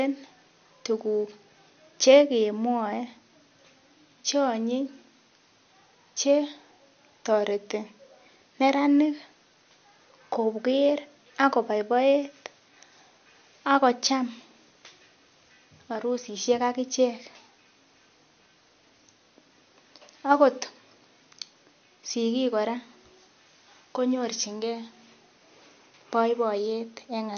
tuguk chekemwoe che anyiny che toreti neranik koger ak koboiboet ak kocham arusisiek ak ichek. Agot sigiik kora konyorchinge boiboiyet en